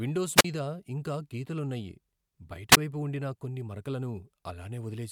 Windows మీద ఇంకా గీతలున్నాయి, బయటి వైపు ఉండిన కొన్ని మరకలను అలానే వదిలేసారు.